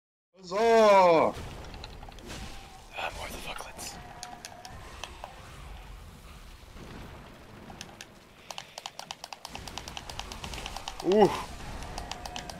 Huzzah! Ah, more of the fucklets. Ooh!